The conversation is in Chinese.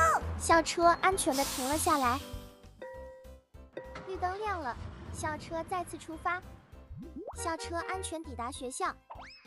灯，校车安全的停了下来。绿灯亮了，校车再次出发，校车安全抵达学校。